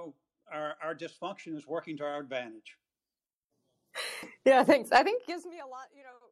our, our dysfunction is working to our advantage. Yeah, thanks. I think gives me a lot, you know,